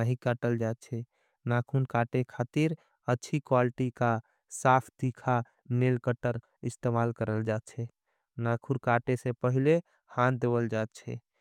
न नाकुन। काटे से पहले हान देवल जाच्छे